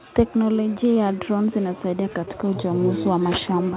Teknolojia ya drones inasaidia katika uchambuzi wa mashamba.